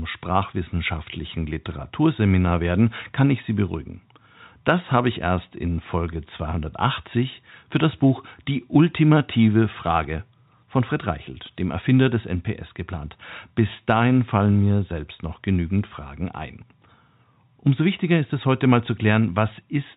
sprachwissenschaftlichen Literaturseminar werden, kann ich Sie beruhigen. Das habe ich erst in Folge 280 für das Buch Die ultimative Frage von Fred Reichelt, dem Erfinder des NPS, geplant. Bis dahin fallen mir selbst noch genügend Fragen ein. Umso wichtiger ist es heute mal zu klären, was ist